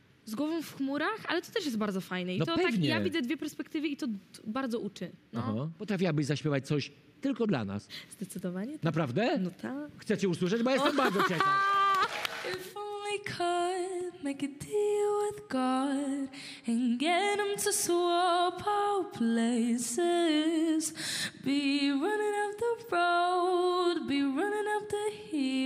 z głową w chmurach, ale to też jest bardzo fajne. I no to tak, pewnie. tak, ja widzę dwie perspektywy i to bardzo uczy. No. Aha. Potrafiłabyś zaśpiewać coś tylko dla nas. Zdecydowanie. Tak. Naprawdę? No tak. Chcecie usłyszeć, bo jestem bardzo ciekaw. If only could make a deal with God and get him to swap places. Be running up the road, be running up the hill,